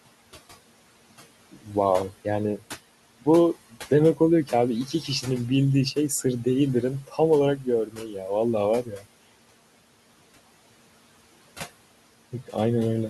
Wow. Yani bu demek oluyor ki abi iki kişinin bildiği şey sır değildirin tam olarak bir örneği ya. Vallahi var ya. Aynen öyle.